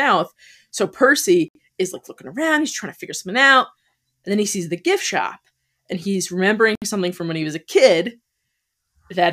mouth so percy is like looking around he's trying to figure something out and then he sees the gift shop and he's remembering something from when he was a kid that